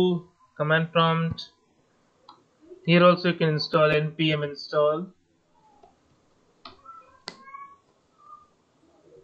command prompt here also you can install npm install